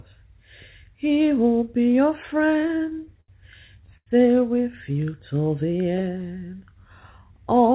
He will be your friend stay with you till the end,